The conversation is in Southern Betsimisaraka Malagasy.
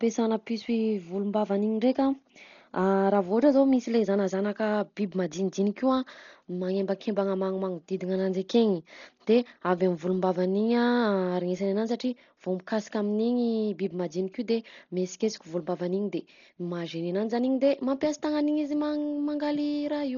ampiasanà piso i volom-bavany igny ndraika: raha vao ohatra zao misy le zanazanakà biby madinidinika io a magnembakembagna magnomagnodidina ananjy akeny de avy amy volom-bavany igny a aregnesany ananjy satria vao mikasika amin'igny biby madinika io de miesikesika volom-bavany igny de maha-géné ananjy zany igny de mampiasa tagnany igny man- mangala i raha io.